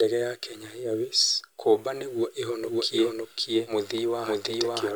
ndege ya kenya Airlines kũmba nĩguo ĩhonokie mũthii wahatĩte